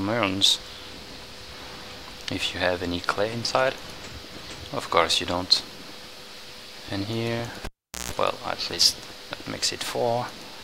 urns. If you have any clay inside. Of course you don't. And here, well, at least that makes it four